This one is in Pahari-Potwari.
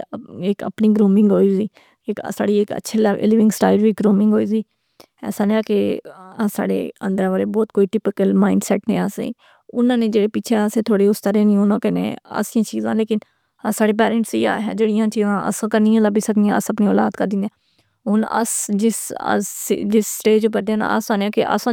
ایک اپنی گروومنگ ہوئی زی۔ ایک اساڑی ایک اچھے لیونگ سٹائل وچ گرومنگ ہوئی زی۔ ایسا نیہ کہ اساڑے اندر والے بہت کوئی ٹپیکل مائنڈ سیٹ نئ آسے۔ اناں نے جیڑے پیچھے اسے تھوڑے اس طرح نی انہوں کنے اسیاں چیزاں لیکن اساڑے پیرنٹس ائ آخیا جیڑیاں چیزاں اساں کی نی لبّی سکنیاں اساں اپنی اولاد کا دیندے۔ ہن اس جس اس جس سٹیج اپر تھے ناں اس آخنیاں کہ اساں